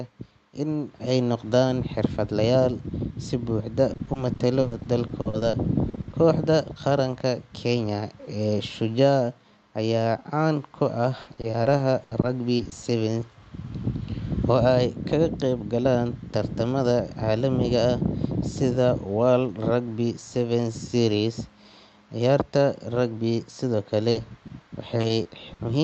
in ay noqdaan xirfadlayaal si buuxda u matala dalkooda. Kooxda qaranka Kenya ee Shujaa ayaa caan ku ah ciyaaraha rugby sevens oo ay kaga qayb galaan tartamada caalamiga ah sida World Rugby Sevens Series. Ciyaarta rugby sidoo kale waxay muhiim